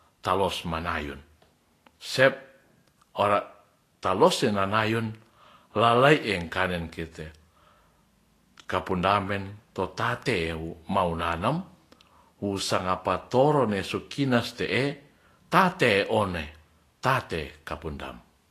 talos manayun sep ora talosse nanayun lalai in karen kite kapundamen totateu maunanam wusangapa toro su kinas te'e tate one tate kapundam